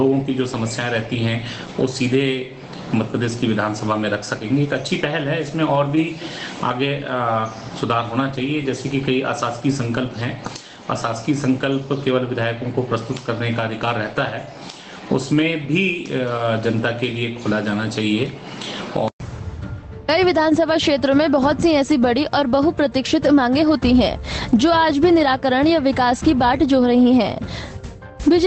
लोगों की जो समस्याएं रहती हैं वो सीधे मध्य प्रदेश की विधानसभा में रख सकेंगे एक अच्छी पहल है इसमें और भी आगे आ, सुधार होना चाहिए जैसे कि कई अशासकीय संकल्प हैं अशासकीय संकल्प केवल विधायकों को प्रस्तुत करने का अधिकार रहता है उसमें भी जनता के लिए खोला जाना चाहिए कई विधानसभा क्षेत्रों में बहुत सी ऐसी बड़ी और बहुप्रतीक्षित मांगे होती हैं जो आज भी निराकरण या विकास की बाट जो रही हैं। बिजली